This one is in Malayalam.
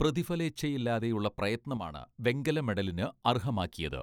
പ്രതിഫലേച്ഛയില്ലാതെയുള്ള പ്രയത്നം ആണ് വെങ്കലമെഡലിന് അർഹമാക്കിയത്